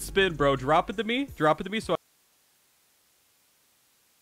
spin, bro. Drop it to me. Drop it to me so